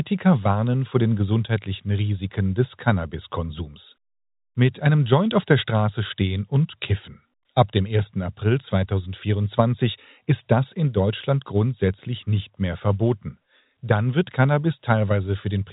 Kritiker warnen vor den gesundheitlichen Risiken des Cannabiskonsums. Mit einem Joint auf der Straße stehen und kiffen. Ab dem 1. April 2024 ist das in Deutschland grundsätzlich nicht mehr verboten. Dann wird Cannabis teilweise für den